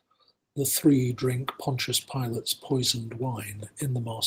The three drink Pontius Pilate's poisoned wine in the Master's